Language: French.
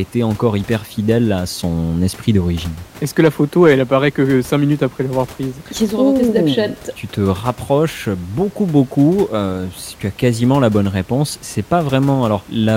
était encore hyper fidèle à son esprit d'origine. Est-ce que la photo, elle apparaît que cinq minutes après l'avoir prise Snapchat. Tu te rapproches beaucoup, beaucoup. Euh, tu as quasiment la bonne réponse. C'est pas vraiment. Alors, la